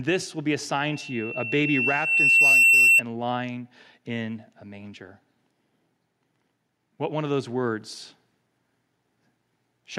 this will be a sign to you a baby wrapped in swaddling clothes and lying in a manger. What one of those words